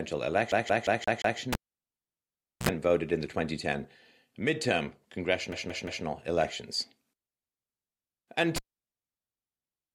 election voted in the 2010 midterm congressional elections. And exact